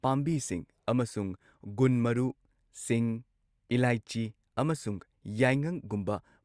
ꯄꯥꯝꯕꯤꯁꯤꯡ ꯑꯃꯁꯨꯡ ꯒꯨꯟ ꯃꯔꯨ, ꯁꯤꯡ, ꯏꯂꯥꯏꯆꯤ ꯑꯃꯁꯨꯡ ꯌꯥꯏꯉꯪꯒꯨꯝꯕ